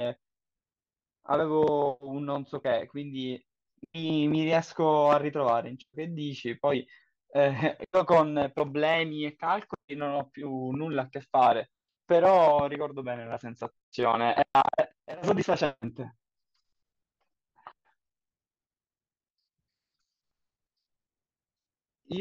avevo un non so che, quindi mi, mi riesco a ritrovare in ciò che dici. Poi eh, io con problemi e calcoli non ho più nulla a che fare, però ricordo bene la sensazione, era, era soddisfacente. Io